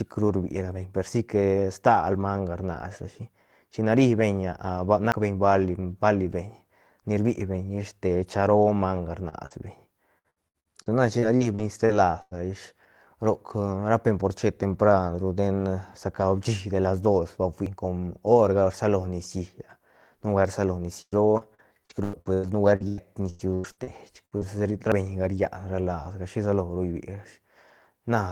Chic ru rbirabeñ pe si que stal manga rnasrashi chine ribeñ ba racbeñ bali- bali beñ ni rbibeñ ish te cha roo manga rnasbeñ sana chine ribeñ ste laadga ish roc rapbeñ por che tempranru den saca huishi de las dos va fuibeñ com horga rsalo niciía nubuelt ra salo nicií roo chic roc nubuelt riet nisllú doshte pues chic beñga rian ra laadga shisalo ru rbirashi na